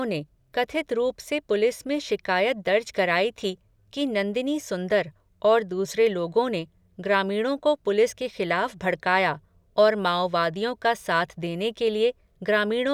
ने, कथित रूप से पुलिस में शिकायत दर्ज कराई थी, कि नंदिनी सुंदर, और दूसरे लोगों ने, ग्रामीणों को पुलिस के ख़िलाफ़ भड़काया, और माओवादियों का साथ देने के लिए, ग्रामीणों